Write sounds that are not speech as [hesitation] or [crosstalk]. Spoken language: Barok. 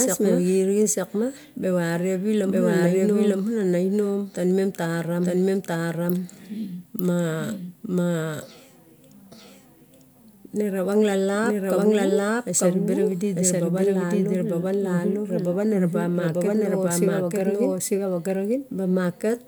me xiriris iak ma, me varevi lamun ana inom, ta nimem taram, ma < [hesitation] eravang lalap kawuxu, esa rebe ravidi dira ba van iano [hesitation] era ba van era ba market se xa vaga raxin ba market,